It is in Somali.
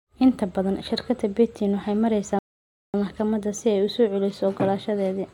Inta badan, shirkadda Betin waxay maraysaa maxkamadda si ay u soo celiyo ogolaanshadeedii.